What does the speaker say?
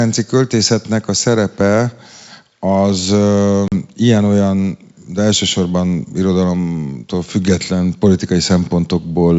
Ferenci költészetnek a szerepe az ilyen-olyan, de elsősorban irodalomtól független politikai szempontokból